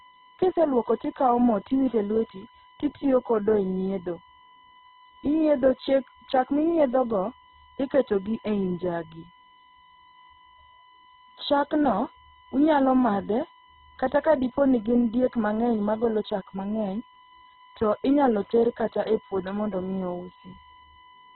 kiseluoko tikawo mo tiwore lweti titiyo godo e nyiedho. Inyiedho cha chak minyiedho go iketo gi e i njagi. Chak no inyalo madhe kata ka dipo ni in diek mang'eny magoko chak mang'eny tinyalo ter kata e puodho mondo mi ousi.